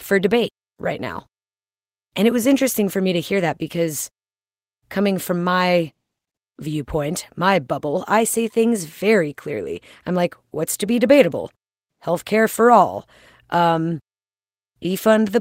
for debate right now. And it was interesting for me to hear that because coming from my viewpoint, my bubble, I see things very clearly. I'm like, what's to be debatable? Healthcare for all. Um, defund the